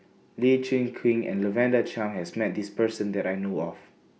Lee Chin Koon and Lavender Chang has Met This Person that I know of